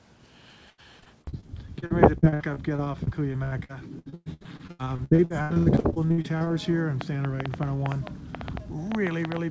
Getting ready to pack up, get off of Cuyamaca. Um, they've added a couple of new towers here. I'm standing right in front of one. Really, really big